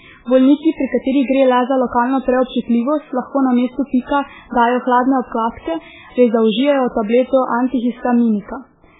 Bolniki, pri katerih gre le za lokalno preobčutljivost, lahko na mesto pika dajo hladne obkladke ali zaužijejo tableto antihistaminika.